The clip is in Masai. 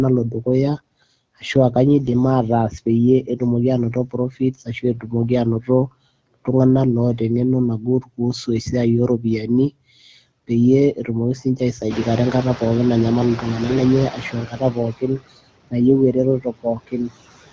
nalo dukuya, ashua kanyioo iidim ataas peyie etumoki anoto profit ,ashu etumoki anoto iltung'anak loota eng'eno nagut kuhusu esiai oropiyiani, peyie etumoki sinche aisaidikata enkata pookin nanyamal iltung'anak lenye, ashua enkata pookin nayieu ereteto pookin.